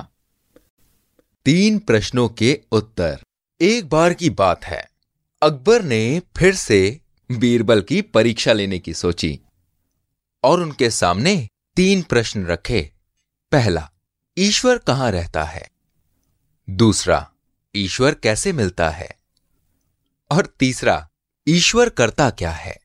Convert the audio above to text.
तीन प्रश्नों के उत्तर एक बार की बात है अकबर ने फिर से बीरबल की परीक्षा लेने की सोची और उनके सामने तीन प्रश्न रखे पहला ईश्वर कहां रहता है दूसरा ईश्वर कैसे मिलता है और तीसरा ईश्वर करता क्या है